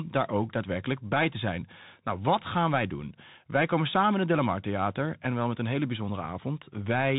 daar ook daadwerkelijk bij te zijn. Nou, wat gaan wij doen? Wij komen samen in het Delamar Theater en wel met een hele bijzondere avond. Wij